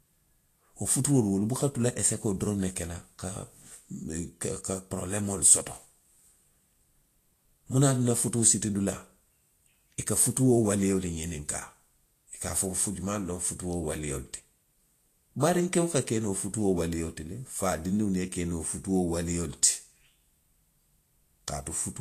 Wo futuolu wolu buka tula esekoo doroŋ ne ke la ka, me, ka. ka porobuleemoolu soto. Munaŋ na futuu siti dulaa, i ka futuo waliiolu ňininkaa?I ka fo fo jumaalu loŋ futuo waliolu ti? Baariŋ keo ka ke noo futuo walio ti le, faa dindiŋolu ye ke noo futuu waliolu ti, kaatu futuo